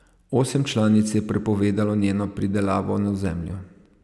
Osem članic je prepovedalo njeno pridelavo na ozemlju.